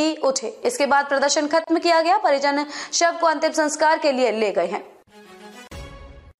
उठे इसके बाद प्रदर्शन खत्म किया गया परिजन शव को अंतिम संस्कार के लिए ले गए हैं